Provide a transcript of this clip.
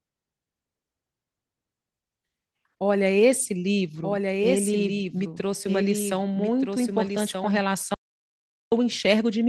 Olha, esse livro, ele me trouxe uma lição muito importante com relação eu enxergo de mim